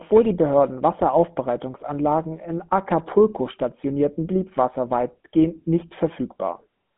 Obwohl die Behörden Wasseraufbereitungsanlagen in Acapulco stationierten, blieb Wasser weitgehend nicht verfügbar.